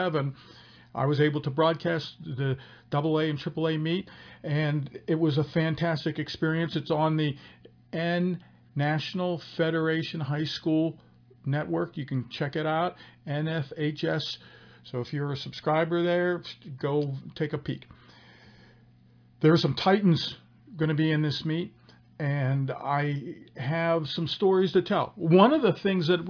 7. I was able to broadcast the AA and AAA meet, and it was a fantastic experience. It's on the N National Federation High School Network. You can check it out, NFHS. So if you're a subscriber there, go take a peek. There are some Titans going to be in this meet and I have some stories to tell. One of the things that